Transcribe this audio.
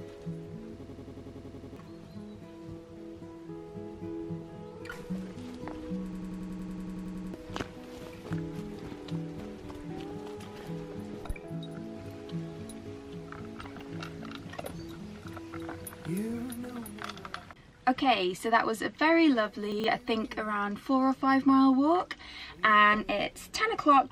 Okay, so that was a very lovely, I think around four or five mile walk and it's 10 o'clock,